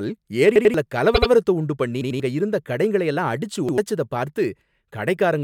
ஏரியாவுல கலவரத்த உண்டு பண்ணி அங்க இருந்த கடைங்கள எல்லாம் அடிச்சு உடைச்சத பார்த்து கடைக்காரங்களுக்கு